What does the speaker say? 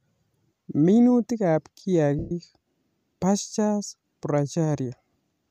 Minutik ab kiagik-pastures, bracharia